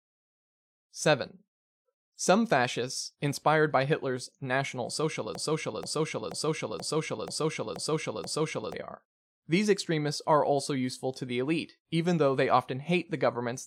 7. Some fascists, inspired by Hitler's National Socialism, they are. These extremists are also useful to the elite, even though they often hate the governments